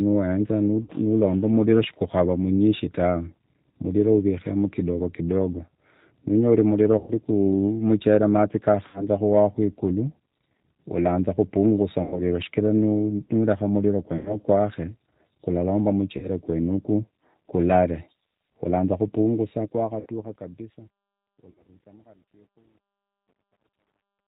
nuuwenza, nuromba muliro, shukara munyishi tawe, muliro uvikemu kidogokidogo nunyori muliro ku muhere mazi gakaanza kuwaku kwigulu ulaana kupungua mulala, shichira nureka muliro kwazana gwake gularomba mchera gwenuku guluree, alaanza kupungusa gwakaduka kabisa ularuriza mu khari zigwi, ztigare za maanda